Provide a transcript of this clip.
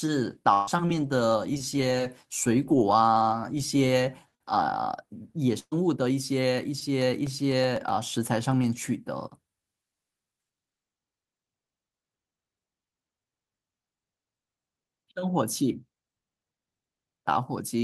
是岛上面的一些水果啊，一些啊、野生物的一些一些一些啊、食材上面取得。生火器、打火机，